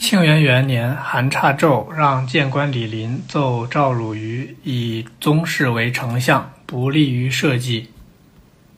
庆元元年韩侂胄让谏官李林奏赵汝愚以宗室为丞相，不利于社稷。